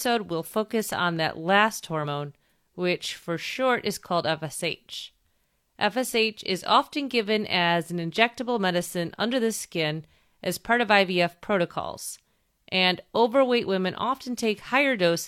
we'll focus on that last hormone, which for short is called FSH. FSH is often given as an injectable medicine under the skin as part of IVF protocols, and overweight women often take higher doses